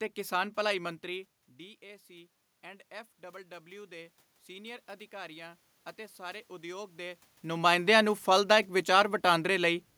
ਕਿਸਾਨ ਭਲਾਈ ਮੰਤਰੀ, ਡੀਏਸੀ ਐਂਡ ਐਫਡਬਲਡਬਲਯੂ ਦੇ ਸੀਨੀਅਰ ਅਧਿਕਾਰੀਆਂ ਅਤੇ ਸਾਰੇ ਉਦਯੋਗ ਦੇ ਨੁਮਾਇੰਦਿਆਂ ਨੂੰ ਫਲਦਾਇਕ ਵਿਚਾਰ ਵਟਾਂਦਰੇ ਲਈ